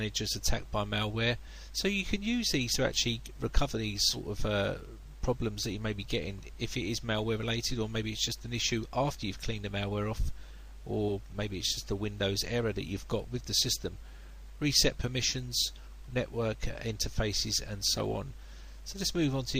manager is attacked by malware so you can use these to actually recover these sort of uh, problems that you may be getting if it is malware related or maybe it's just an issue after you've cleaned the malware off or maybe it's just a Windows error that you've got with the system reset permissions, network interfaces and so on. So let's move on to the